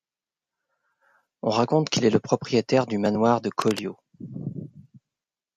On raconte qu'il est le propriétaire du manoir de Köyliö.